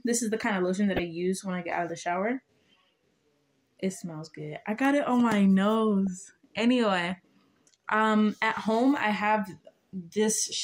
This is the kind of lotion that I use when I get out of the shower. It smells good. I got it on my nose. Anyway, um, at home I have this